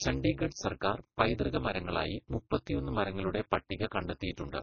ചണ്ഡീഗഡ് സർക്കാർ പൈതൃക മരങ്ങളായി മുപ്പത്തിയൊന്ന് മരങ്ങളുടെ പട്ടിക കണ്ടെത്തിയിട്ടുണ്ട്.